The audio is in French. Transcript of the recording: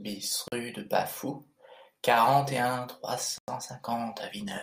BIS rue de Bas Foux, quarante et un, trois cent cinquante à Vineuil